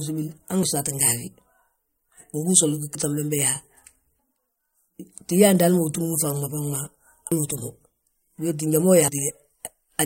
unsibil, han winoosi aa tti ga a wi. Wi gí usoli gigiir ubiiŧa bembe yaa, uyaande hala ma utúm wi faŋ ma, ujooli utúmwi, we wéeti njali ma uyaatin